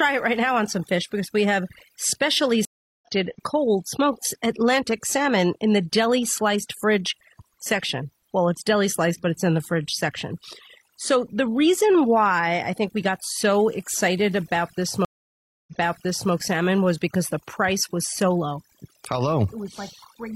try it right now on some fish because we have specially selected cold smoked Atlantic salmon in the deli sliced fridge section. Well, it's deli sliced, but it's in the fridge section. So the reason why I think we got so excited about this smoked salmon was because the price was so low. How low? It was like